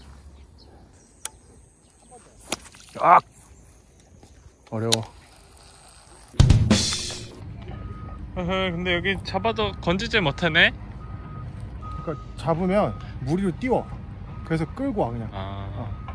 아! 어려워. 근데 여기 잡아도 건지질 못하네? 그러니까 잡으면 무리로 띄워. 그래서 끌고 와, 그냥. 아... 어,